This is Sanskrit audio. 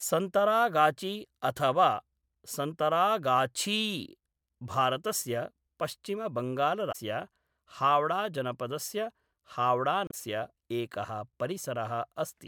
सन्तरागाची, अथ वा सन्तरागाछी, भारतस्य पश्चिमबङ्गालराज्यस्य हाव्ड़ाजनपदस्य हाव्ड़ानगरस्य एकः परिसरः अस्ति।